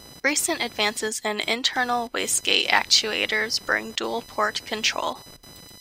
Recent advances in internal wastegate actuators bring dual port control.